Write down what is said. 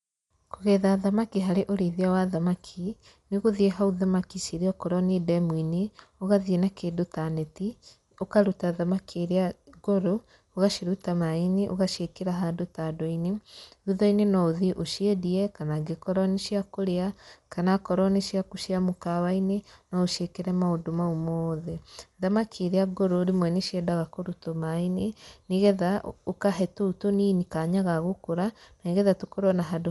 Kũgetha thamaki harĩ ũrĩithia wa thamaki, nĩ gũthiĩ hau thamaki cirĩ okoro nĩ ndemu-inĩ, ũgathiĩ na kĩndũ ta neti, ũkaruta thamaki irĩa ngũrũ, ũgaciruta maĩ-inĩ ũgaciĩkĩra handũ ta ndoo-inĩ, thutha-inĩ no ũthiĩ ũciendie kana angĩkorwo nĩ cia kũrĩa, kana akorwo nĩ ciaku cia mũkawa-inĩ no ũciĩkĩre maũndũ mau mothe. Thamaki irĩa ngũrũ rĩmwe nĩ ciendaga kũrutwo maĩ-inĩ, nĩ getha ũkahe tũu tũnini kanya ga gũkũra nĩ getha tũkorwo na handũ